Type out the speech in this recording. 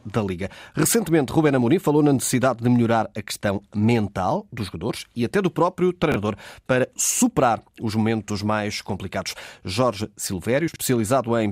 da Liga. Recentemente, Rubén Amorim falou na necessidade de melhorar a questão mental dos jogadores e até do próprio treinador para superar os momentos mais complicados. Jorge Silvério, especializado em